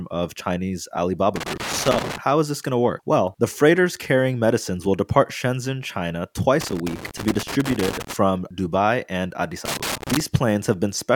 of Chinese Alibaba Group. So, how is this going to work? Well, the freighters carrying medicines will depart Shenzhen in China twice a week to be distributed from Dubai and Addis Ababa. These planes have been specially